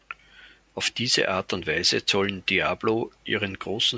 Auf diese Art und Weise zollen Diablo ihren großen